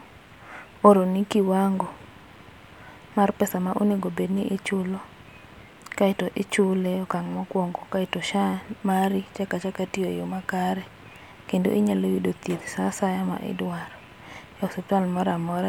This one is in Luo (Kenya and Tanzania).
oroni kiwango mar pesa ma onego obed ni ichulo kaito ichule e okang' mokuongo kaito SHA mari chako achaka tiyo e yoo makare kendo inyalo yude thieth sama idwaro e osiptal moro amora